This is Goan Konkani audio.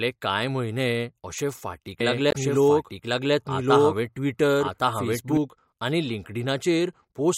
कांय म्हयने अशे फाटीक लागल्यात न्ही लोक, आतां हांवें ट्विटर, फेसबूक आनी लिंक्डइनाचेर पोस्ट